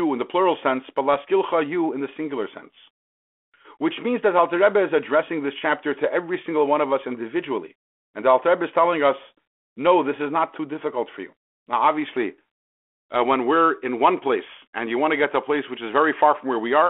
in the plural sense, but lahaskilcha, you in the singular sense. Which means that Alter Rebbe is addressing this chapter to every single one of us individually. And Alter Rebbe is telling us, no, this is not too difficult for you. Now, obviously, uh, when we're in one place and you want to get to a place which is very far from where we are,